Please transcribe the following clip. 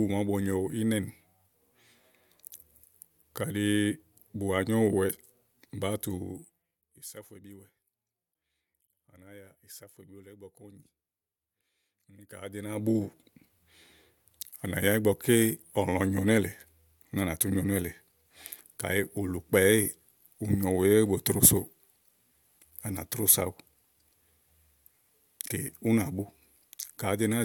màa ówó bo nyo ínɛ. Kàɖi bù wa nyo úwuɔwɛ, bàáa tu ìsáfuebíɔwɛ à nàáa ya ìsáfuebí lɔ ígbɔké úni nyì ka àá do náa bu úwùù, à nà yá ígbɔké ɔwɔ nyo nélèe úni à nà tú nyo nélèe kayi ùlùkpɛ èéè, unyowo èéè o tro so à nà tró so awu, tè ú nà bú ka àá do náa